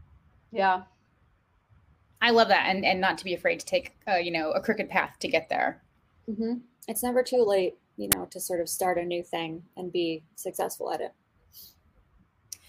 yeah. I love that, and and not to be afraid to take uh, you know a crooked path to get there. Mm-hmm. It's never too late, you know, to sort of start a new thing and be successful at it.